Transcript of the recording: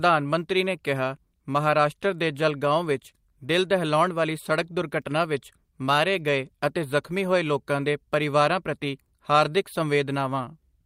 ਪ੍ਰਧਾਨ ਮੰਤਰੀ ਨੇ ਕਿਹਾ, ਮਹਾਰਾਸ਼ਟਰ ਦੇ ਜਲਗਾਓਂ ਵਿੱਚ ਦਿਲ ਦਹਿਲਾਉਣ ਵਾਲੀ ਸੜਕ ਦੁਰਘਟਨਾ ਵਿੱਚ ਮਾਰੇ ਗਏ ਅਤੇ ਜ਼ਖ਼ਮੀ ਹੋਏ ਲੋਕਾਂ ਦੇ ਪਰਿਵਾਰਾਂ ਪ੍ਰਤੀ ਹਾਰਦਿਕ ਸੰਵੇਦਨਾਵਾਂ।